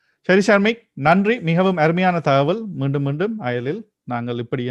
சரி ஷர்மி நன்றி மிகவும் அருமையான தகவல் மீண்டும் மீண்டும் அயலில் நாங்கள் இப்படியான